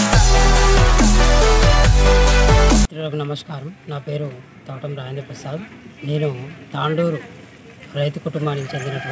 రైతులకు నమస్కారం నా పేరు తోటం రాజేంద్ర ప్రసాద్ నేను తాండూరు రైతు కుటుంబానికి చెందినటువంటి